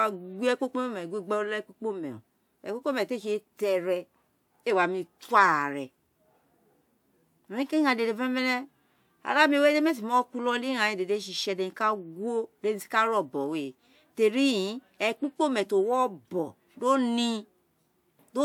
gbe ekpokpoma gbe olekpikpome ekpikpome to éè sé tere éè wa mini wo ara rẹ teri gin ighaan dede fene oláàmi wé di mé si kuri inolo ighaan owun ré sé itṣẹ ti emi ka guo di emi si ka ré obon wé teri in ekpikpome ti o wino obon ni, di